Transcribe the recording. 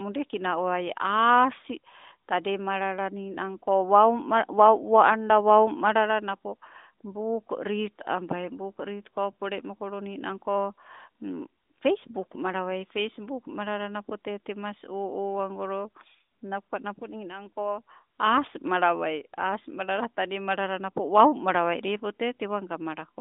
mudekina owai. Asii tademalala ninangko wau mal wau uwa anda wau malala napo buk rit abai, buk rit ko pole mokolo ninanko pesbuk malawai. Pesbuk malala napo tee temas o o wagolo, nap napo ninanko asimalawai asmalala tademalala napo wau malawai. Lepo te tewagamalako.